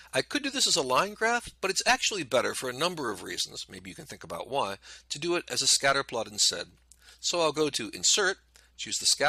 I could do this as a line graph, but it's actually better for a number of reasons, maybe you can think about why, to do it as a scatter plot instead. So I'll go to Insert, choose the scatter